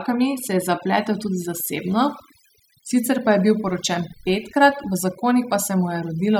se je zapletel tudi zasebno, sicer pa je bil poročen petkrat, v zakonih pa se mu je rodilo